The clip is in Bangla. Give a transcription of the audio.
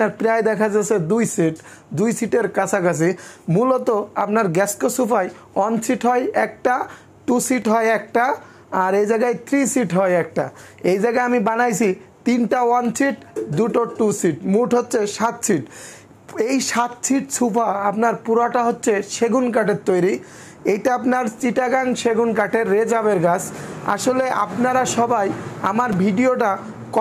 প্রায় দেখা যাচ্ছে দুই সিট দুই সিটের কাছাকাছি মূলত আপনার গ্যাসকো সুপায় ওয়ান সিট হয় একটা টু সিট হয় একটা আর এই জায়গায় থ্রি সিট হয় একটা এই জায়গায় আমি বানাইছি তিনটা ওয়ান সিট দুটো টু সিট মুঠ হচ্ছে সাত সিট এই সাত সিট সোফা আপনার পুরাটা হচ্ছে সেগুন কাঠের তৈরি এইটা আপনার চিটাগাং সেগুন কাঠের রেজাবের গাছ আসলে আপনারা সবাই আমার ভিডিওটা